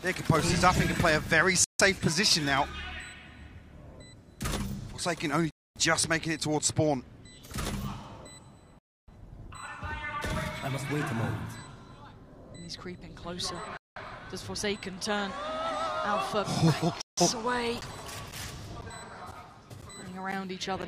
They can post this up and can play a very safe position now. Forsaken, only just making it towards spawn. I must wait a moment. And he's creeping closer. Does Forsaken turn? Alpha backs away. Running around each other